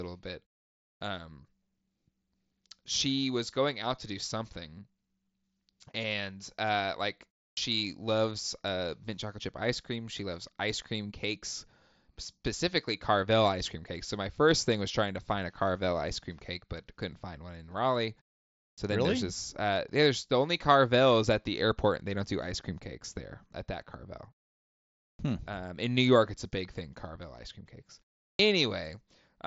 little bit, um, she was going out to do something. And uh, like she loves uh, mint chocolate chip ice cream. She loves ice cream cakes, specifically Carvel ice cream cakes. So my first thing was trying to find a Carvel ice cream cake, but couldn't find one in Raleigh. So then really? there's this. Uh, there's the only Carvel is at the airport, they don't do ice cream cakes there at that Carvel. Hmm. Um, in New York, it's a big thing, Carvel ice cream cakes. Anyway,